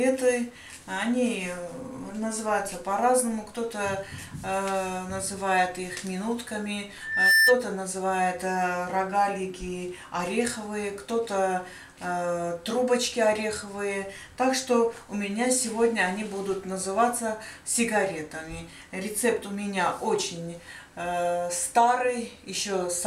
Они э, называются по-разному. Кто-то э, называет их минутками, э, кто-то называет э, рогалики ореховые, кто-то э, трубочки ореховые. Так что у меня сегодня они будут называться сигаретами. Рецепт у меня очень Э, старый, еще